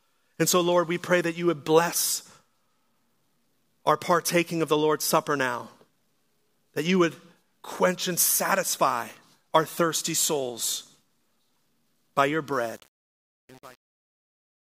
And so, Lord, we pray that you would bless our partaking of the Lord's Supper now, that you would quench and satisfy our thirsty souls by your bread and by your cup.